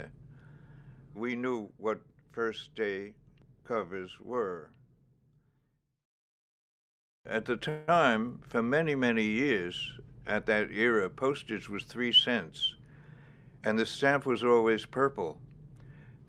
We knew what first day covers were. At the time, for many, many years, at that era, postage was three cents, and the stamp was always purple.